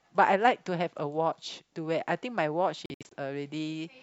but I like to have a watch to wear I think my watch is already